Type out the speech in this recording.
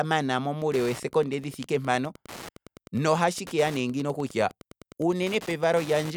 kamanamo muule weseconde dhi thike mpano, no hatshi keya ne ngino kutya, unene pevalo lyandje